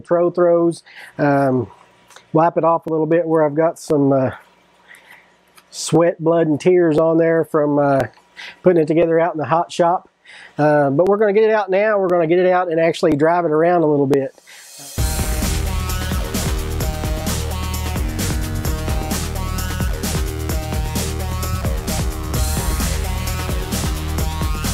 control throws, um, wipe it off a little bit where I've got some uh, sweat, blood, and tears on there from uh, putting it together out in the hot shop. Uh, but we're going to get it out now. We're going to get it out and actually drive it around a little bit.